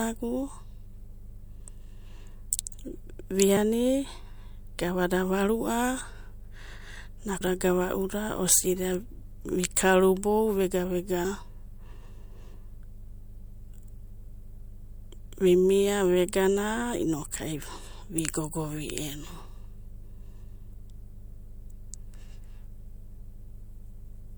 viani'ani gavada varu'a, vimia vegana inokuai vigogo vieno,